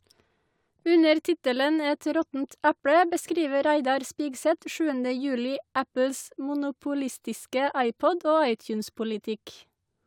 Under tittelen «Et råttent eple» beskriver Reidar Spigseth 7. juli Apples monopolistiske iPod- og iTunes-politikk.